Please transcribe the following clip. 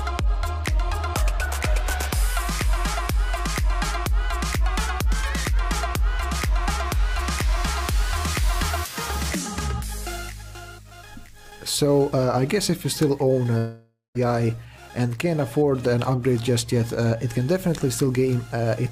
so uh, I guess if you still own a Ti and can't afford an upgrade just yet, uh, it can definitely still game. it